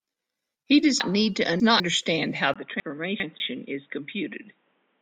He does not need to understand how the transformation is computed.